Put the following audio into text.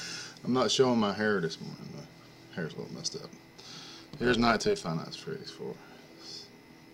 I'm not showing my hair this morning. My hair's a little messed up. Here's 925 Nights Freaks 4.